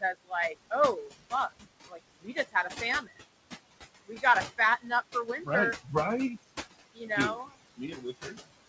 says like, oh, fuck, like we just had a famine. We got to fatten up for winter. Right. right. You know, Dude, me and winter,